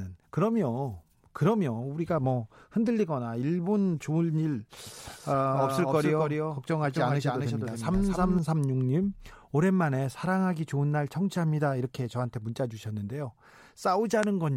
그러면 그러면 우리가 뭐 흔들리거나 일본 좋은 일 어, 없을 거리요. 걱정하지 않으셔도 됩니다. 3336님, 오랜만에 사랑하기 좋은 날 청취합니다. 이렇게 저한테 문자 주셨는데요. 싸우자는